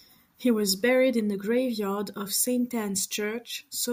He was buried in the graveyard of Saint Anne's Church,